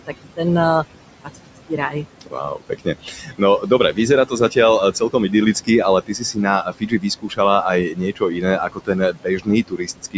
taký ten eh, pacifický raj. Wow, pekne. No dobre, vyzerá to zatiaľ eh, celkom idylicky, ale ty si si na Fidži vyskúšala aj niečo iné ako ten bežný turistický